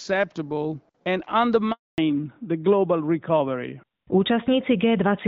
unacceptable and undermine the global recovery. Účastníci G20